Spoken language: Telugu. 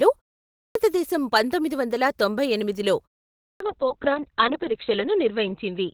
భారతదేశం పంతొమ్మిది వందల తొంభై ఎనిమిదిలో పోఖ్రాన్ అణు పరీక్షలను నిర్వహించింది.